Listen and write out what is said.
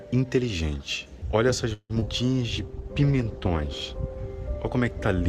inteligente. Olha essas mudinhas de pimentões. Olha como é que tá